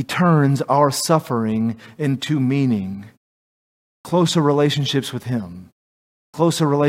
turns our suffering into meaning closer relationships with Him, closer